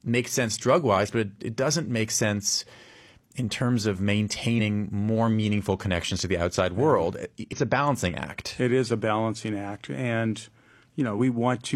makes sense drug wise, but it, it doesn't make sense in terms of maintaining more meaningful connections to the outside world. It's a balancing act. It is a balancing act. And, you know, we want to